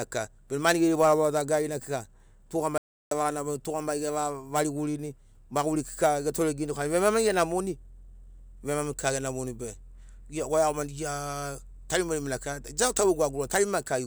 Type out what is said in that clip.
kika bena mani geri varovaro dagararina kika tugamagi gevaga namorini tugamagi gevaga varigurini maguri kika getore ginikaurini. vemami genamoni be gia goiagomani nai tarimarima kika dia au taugegu agurrgani tarimarima kika